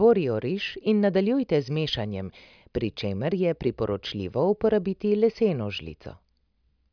arborio riž in nadaljujte z mešanjem, pri čemer je priporočljivo uporabiti leseno žlico.